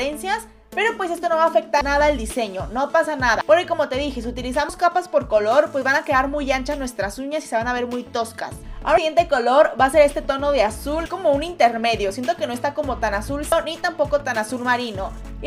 transparencias, pero pues esto no va a afectar nada el diseño, no pasa nada. Porque como te dije, si utilizamos dos capas por color, pues van a quedar muy anchas nuestras uñas y se van a ver muy toscas. Ahora siguiente color va a ser este tono de azul, como un intermedio. Siento que no está como tan azul cielo, ni tampoco tan azul marino. Y